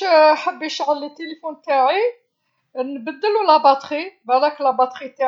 حاب يشعل التيليفون تاعي نبدلو البطارية، بلاك البطارية